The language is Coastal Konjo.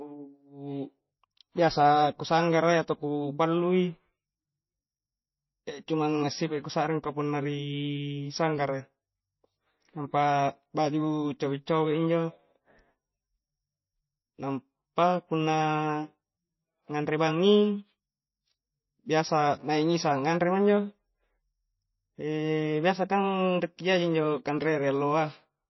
kuuuu, biasa ku sanggarai atau ku pallui e cuman assipai ku sakring ka punna ri sanggara i nampa akbaju cobe-cobe injo nampa punna nganre bangngi biasa maing isya nganre ma injo biasa kang rieki ja injo kanrea ri alloa,